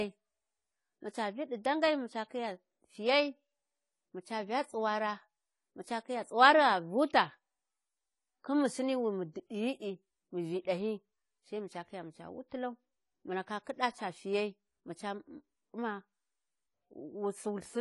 mu ca Vyi ɗi daggai, mu ca khiya tsuwari gha vu ta khin musini wi mu di-ɗiyi ẹ mu vi ɗa hyi sai mu ca Khiya muca wutillau, munlaka khiɗa ca fiyai mu ca umma wu wususina